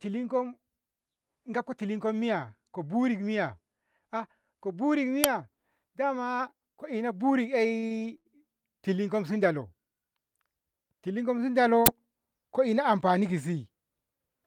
tilinko, gafko tilinko miya ko buri miya ah koburi miya dama ko ina buri ey tilikosi ndalo, tiliko ndalo dama ko ina amfani kisi